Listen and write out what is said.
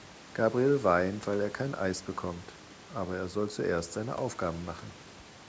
Gabriel weint, weil er kein Eis bekommt. Aber er soll zuerst seine Aufgaben machen.